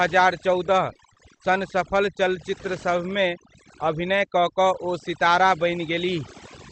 हजार चौदह सन सफल चलचित्रसभमे अभिनय कऽ कऽ ओ सितारा बनि गेलीह।